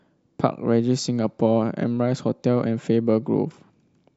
Park Regis Singapore Amrise Hotel and Faber Grove